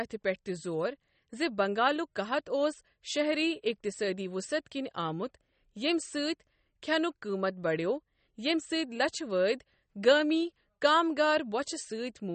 كتھ پٮ۪ٹھ تہِ زور زِ بنگالُک قحط اوس شٔۂری اقتصٲدی وصعت كِنہِ آمت ییٚمہ سۭتۍ كھینُک قٕمت بڈِیٛوو، ییٚمہِ سٕتۍ لچھہٕ وادٕ گٲمی كامگار بۄچھِک سٕتۍ